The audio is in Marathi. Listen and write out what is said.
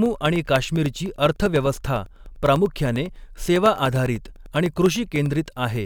आणि काश्मीरची अर्थव्यवस्था प्रामुख्याने सेवा आधारित आणि कृषी केंद्रित आहे.